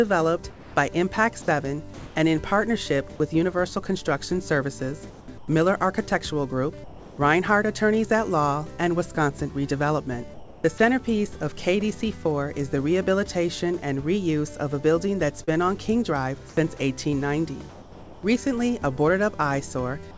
developed by Impact 7 and in partnership with Universal Construction Services, Miller Architectural Group, Reinhart Attorneys at Law, and Wisconsin Redevelopment. The centerpiece of KDC4 is the rehabilitation and reuse of a building that's been on King Drive since 1890. Recently a boarded up eyesore,